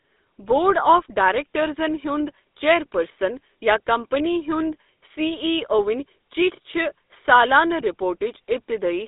board of ڈائریکٹرزَن ہُنٛد chairperson یا کمپنی ہُنٛد سی ای اوٕنۍ چِٹھۍ چھےٚ سالانہٕ رپورٹٕچ ابتدٲیی